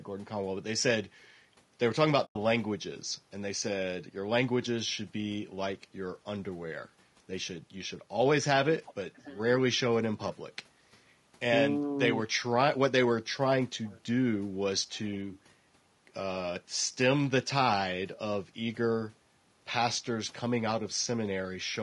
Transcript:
Gordon Conwell, but they said they were talking about languages, and they said your languages should be like your underwear. They should you should always have it, but rarely show it in public. And they mm. were trying what they were trying to do was to uh, stem the tide of eager pastors coming out of seminary showing